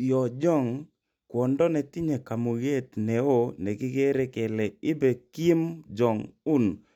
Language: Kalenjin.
Yo-Jong kwondo netinye kamuget neo nekigere kele ibe kim Jog-un